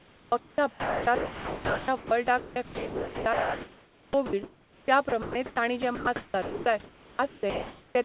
अख्ख्या भारतांत आनी अख्ख्या वर्ल्डाक जें फेमस हें जालां, कोवीड त्या प्रमाणे ताणी जें मास्क घालूंक जाय आसलें तें